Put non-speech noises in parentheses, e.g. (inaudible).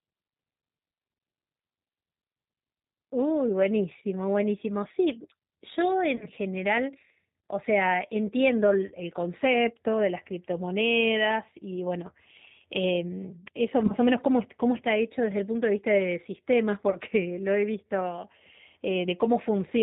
uy, buenísimo, buenísimo. Sí, yo en general... O sea, entiendo el el concepto de las criptomonedas y bueno, Em, eso más o menos cómo, est- cómo está hecho desde el punto de vista de sistemas, porque (laughs) lo he visto eh, de cómo funciona,